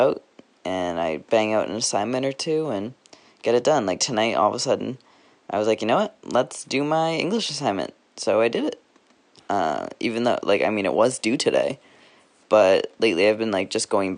out and I bang out an assignment or two and get it done. Like tonight, all of a sudden, I was like, you know what? Let's do my English assignment. So I did it. Uh, even though, like, I mean, it was due today, but lately I've been like just going